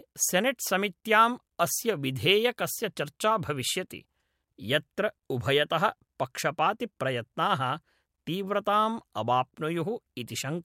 सेनेट्समित्याम् अस्य विधेयकस्य चर्चा भविष्यति, यत्र उभयतः पक्षपातिप्रयत्नाः तीव्रताम् अवाप्नुयुः इति शङ्का